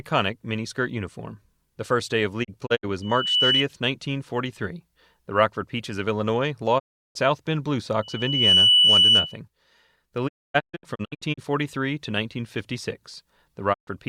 iconic miniskirt uniform. The first day of league play was March 30th, 1943. The Rockford Peaches of Illinois lost South Bend Blue Sox of Indiana 1 to nothing. The league lasted from 1943 to 1956. The Rockford